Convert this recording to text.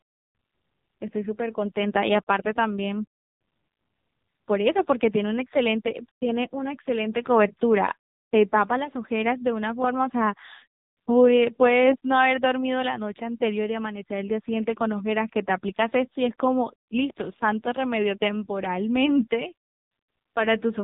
estoy súper contenta y aparte también Por eso, porque tiene una excelente, tiene una excelente cobertura. Te tapa las ojeras de una forma, o sea, pue- puedes no haber dormido la noche anterior y amanecer el día siguiente con ojeras, que te aplicas esto y es como, listo, santo remedio temporalmente para tus